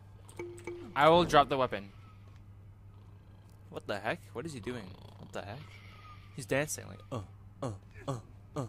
I will drop the weapon. What the heck? What is he doing? What the heck? He's dancing like, uh, uh, uh, uh,